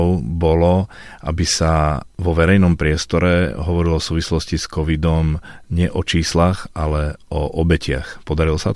bolo, aby sa vo verejnom priestore hovorilo v súvislosti s covidom nie o číslach, ale o obetiach. Podarilo sa